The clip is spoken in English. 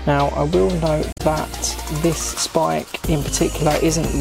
Now, I will note that this spike in particular isn't